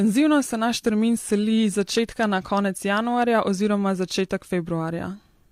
Intenzivno se naš termin seli z začetka na konec januarja oziroma začetek februarja.